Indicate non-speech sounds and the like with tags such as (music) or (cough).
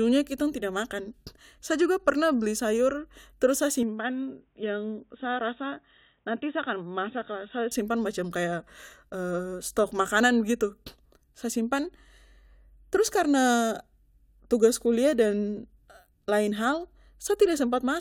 unjungnya kitong tidak makan sa juga pernah beli sayur trus sa simpan yang sa rasa nanti sa akan masak kah nanti sa simpan macam kaya (hesitation) stok makanan begitu sa simpan trus karna tugas kuliah dan (hesitation) lain hal sa tidak sempat